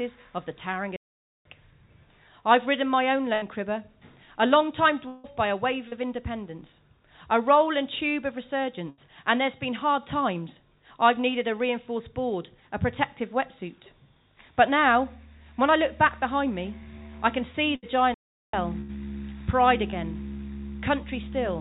of the towering I've ridden my own lone cribbar, a long time dwarfed by a wave of independence, a roll and tube of resurgence, and there's been hard times. I've needed a reinforced board, a protective wetsuit. But now, when I look back behind me, I can see the giant swell. Pride again, country still,